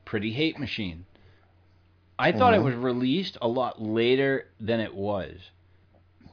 Pretty Hate Machine. I thought mm-hmm. it was released a lot later than it was.